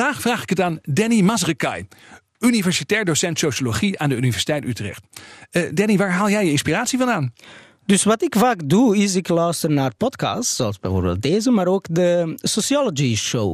vraag ik het aan Danny Mazrekai, universitair docent sociologie aan de Universiteit Utrecht. Eh, Danny, waar haal jij je inspiratie vandaan? Dus wat ik vaak doe, is ik luister naar podcasts, zoals bijvoorbeeld deze, maar ook de Sociology Show.